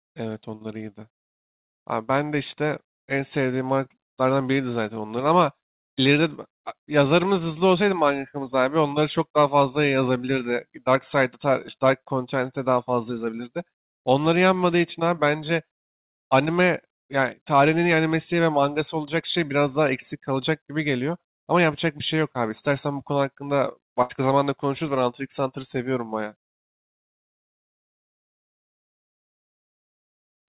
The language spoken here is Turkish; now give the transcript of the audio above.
Evet onlar iyiydi. Abi ben de işte en sevdiğim markalardan biriydi zaten onlar ama ileride b- a- yazarımız hızlı olsaydı mangakamız abi onları çok daha fazla yazabilirdi. Dark Side'da, tar- işte Dark Content'e daha fazla yazabilirdi. Onları yanmadığı için abi bence anime yani tarihin en iyi animesi ve mangası olacak şey biraz daha eksik kalacak gibi geliyor. Ama yapacak bir şey yok abi. İstersen bu konu hakkında başka zamanda konuşuruz. Ben Hunter x Hunter'ı seviyorum baya.